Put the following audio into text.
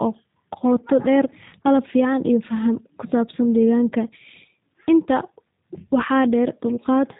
oo goota deer qalab fican iyo deganka, intaa waxa deer dulgaad